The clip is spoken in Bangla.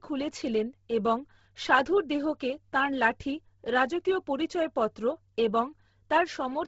খুলেছিলেন এবং সাধুর দেহকে তাঁর লাঠি, রাজকীয় পরিচয়পত্র এবং তাঁর সমর্থন